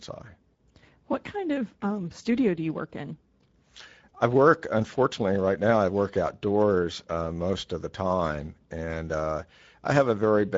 What kind of um, studio do you work in? I work, unfortunately, right now, I work outdoors uh, most of the time. And uh, I have a very